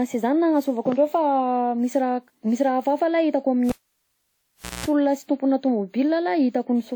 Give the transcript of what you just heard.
sy zany nagnansovako andreo, fa misy raha k- misy raha hafahafa lahy hitako amignay olona sy tompona tômôbila lahy hitako nisofoka